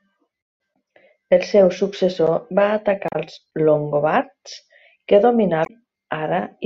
El seu successor va atacar als longobards que dominaven ara